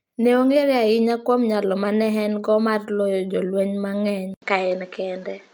Ne ong'ere ahinya kuom nyalo ma ne en go mar loyo jolweny mang'eny ka en kende.